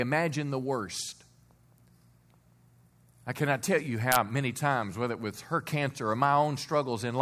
imagined the worst. I cannot tell you how many times, whether it was her cancer or my own struggles in